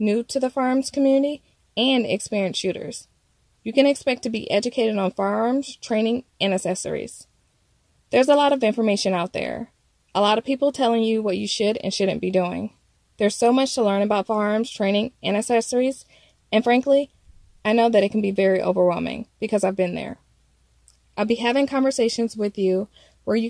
new to the firearms community and experienced shooters. You can expect to be educated on firearms, training, and accessories. There's a lot of information out there, a lot of people telling you what you should and shouldn't be doing. There's so much to learn about firearms, training, and accessories, and frankly, I know that it can be very overwhelming because I've been there. I'll be having conversations with you where you